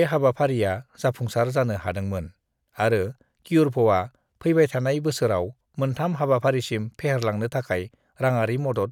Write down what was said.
हाबाफारिया जाफुंसार जानो हादोंमोन आरो क्युर्भ'आ फैबायथानाय बोसोराव मोन्थाम हाबाफारिसिम फेहेरलांनो थाखाय रांआरि मदद